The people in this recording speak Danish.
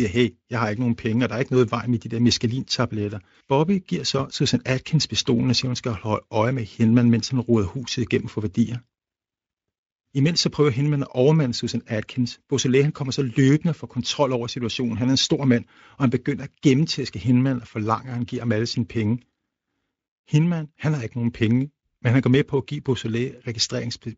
hey, jeg har ikke nogen penge, og der er ikke noget vej med de der meskalin-tabletter. Bobby giver så Susan Atkins pistolen og siger, hun skal holde øje med Henman, mens han roder huset igennem for værdier. Imens så prøver Hinman at overmande Susan Atkins. Beausoleil han kommer så løbende for kontrol over situationen. Han er en stor mand, og han begynder at gennemtæske Hinman og forlanger, at han giver ham alle sine penge. Hinman, han har ikke nogen penge, men han går med på at give Beausoleil